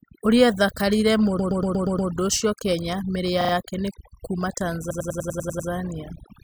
ũria tharĩkĩire mũndũũcio Kenya, mĩri yake nĩ kuuma Tanzania.